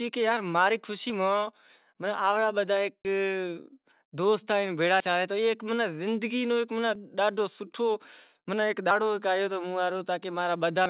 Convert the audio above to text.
آوی تو ڈوشیں تو شوں ویواہ تھے تو ویواہ ماں اوں ئی روشیں تو